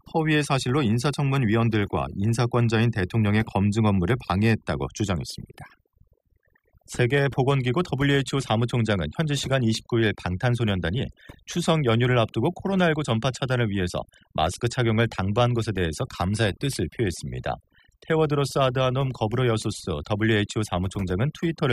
허위의 사실로 인사청문 위원들과 인사권자인 대통령의 검증 업무를 방해했다고 주장했습니다. 세계보건기구 WHO 사무총장은 현지 시간 29일 방탄소년단이 추석 연휴를 앞두고 코로나19 전파 차단을 위해서 마스크 착용을 당부한 것에 대해서 감사의 뜻을 표했습니다. 테워드로스 아드아놈 거브로 여소스 WHO 사무총장은 트위터를